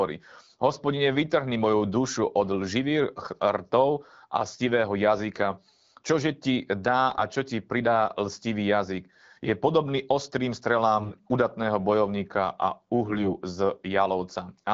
hovorí, Hospodine, vytrhni moju dušu od lživých rtov a stivého jazyka, čože ti dá a čo ti pridá lstivý jazyk. Je podobný ostrým strelám udatného bojovníka a uhliu z jalovca.